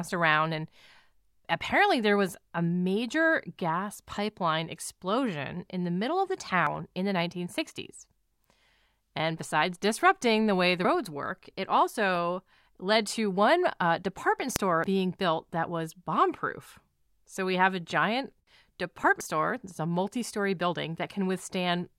around, and apparently there was a major gas pipeline explosion in the middle of the town in the 1960s. And besides disrupting the way work, it also led to one uh, department being built that was bomb proof. So we have a giant department store, it's a multi story building that can withstand,